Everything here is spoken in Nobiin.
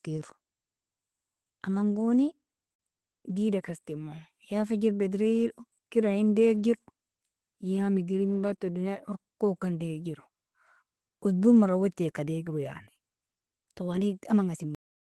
iskero, amangoni digda kirtimo ya fajer badri orkera indger ya migribin bata donia orkokan digjero osboa mara wateka digro yani tawali amanga timo